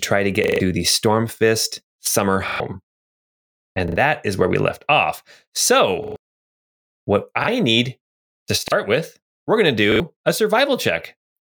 try to get to the Stormfist summer home. And that is where we left off. So, what I need to start with, we're going to do a survival check